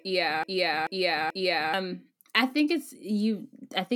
um i think it's you i think